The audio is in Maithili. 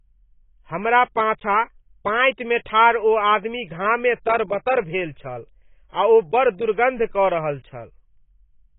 हमरा पाछाँ पाँति मे ठाढ़ ओ आदमी घामे तरबतर भेल छल आ ओ बड़ दुर्गन्ध कऽ रहल छल।